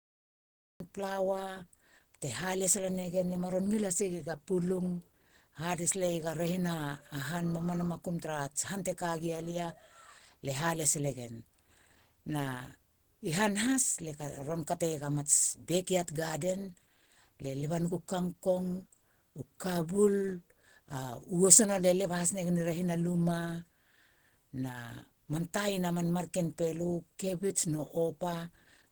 plaua bate halesala negen, lia ma ron ngil hase gi ga pulung. Haleseieg a rehina han mamana makum tarats han te ka gia lie halesale gen. Na i han has lie ron kateieg a mats bek iat gaden. Lie leba negu kangkong, u kabul. a u sono, lie leba has negen i rehina luma. Na man taina man marken pelo. U kebits no opa,